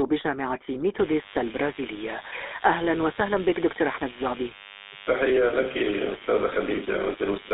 بجامعة ميتوديست البرازيلية أهلا وسهلا بك دكتور أحمد الزعبي تحية لك أستاذة خديجة وللمستمعين